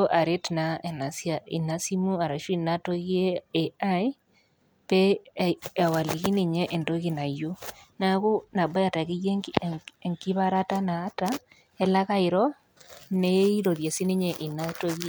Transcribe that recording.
aret na inasiai arashubibatoki e AI peoliki ninye entoki nayieu neaku inabae na enkipareta naata elo ake airo neirorie sinye inatoki